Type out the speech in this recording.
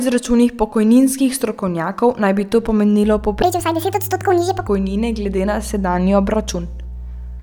izračunih pokojninskih strokovnjakov naj bi to pomenilo v povprečju vsaj deset odstotkov nižje pokojnine glede na sedanji obračun.